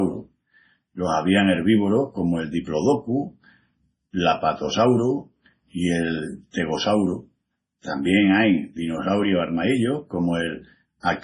los avían ervívorus comu'l Diplodocus, l'Apatosaurus i el Stegosaurus. Tamién ain dinossaurius armaíllus comu'l